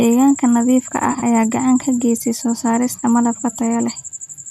Deegaanka nadiifka ah ayaa gacan ka geysta soo saarista malab tayo leh.